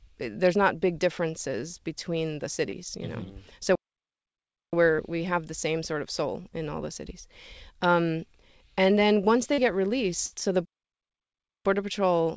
there's not big differences between the cities, you know. Mm. So we're we have the same sort of soul in all the cities. Um, and then once they get released, so the Border Patrol